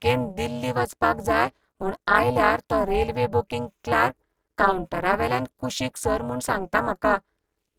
दिल्ली वचपाक जाय म्हूण आयल्यार तो रेल्वे बुकिंग क्लार्क कावंटरावेल्यान कुशीक सर म्हूण सांगता म्हाका.